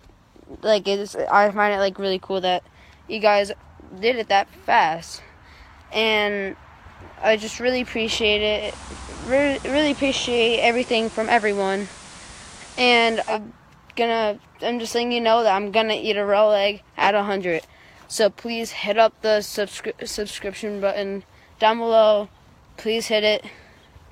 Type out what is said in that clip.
like it's i find it like really cool that you guys did it that fast and i just really appreciate it really, really appreciate everything from everyone and i'm gonna i'm just letting you know that i'm gonna eat a raw egg at 100 so please hit up the subscri- subscription button down below please hit it